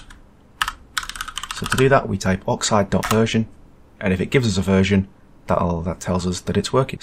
So to do that, we type oxide.version, and if it gives us a version, that'll, that tells us that it's working.